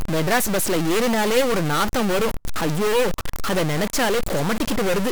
மெட்ராஸ் பஸ்ல ஏறினாலே ஒரு நாத்தம் வரும் ஐயோ அத நினச்சாலே குமட்டிக்கிட்டு வருது.